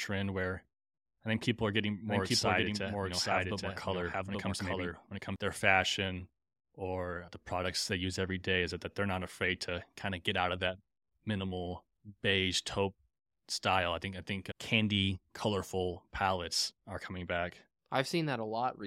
trend where I think people are getting more excited to, you know, have a bit more color when it comes to maybe their fashion or the products they use every day. Is it that they're not afraid to kind of get out of that minimal beige taupe style? I think I think uh, candy colorful palettes are coming back. I've seen that a lot